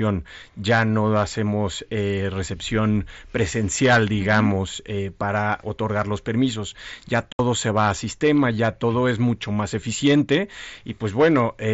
ya no hacemos eh, recepción presencial, digamos, eh, para otorgar los permisos, ya todo se va a sistema, ya todo es mucho más eficiente y pues bueno,